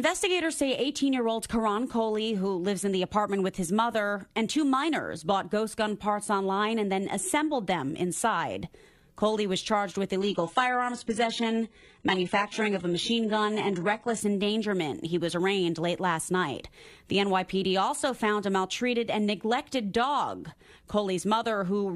Investigators say 18 year old Karon Coley, who lives in the apartment with his mother, and two minors bought ghost gun parts online and then assembled them inside. Coley was charged with illegal firearms possession, manufacturing of a machine gun, and reckless endangerment. He was arraigned late last night. The NYPD also found a maltreated and neglected dog. Coley's mother, who